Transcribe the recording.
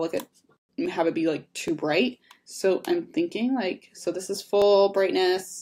look at have it be like too bright. So I'm thinking like, so this is full brightness.